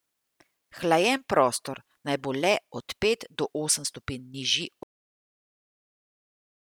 Hlajen prostor naj bo le od pet od osem stopinj nižji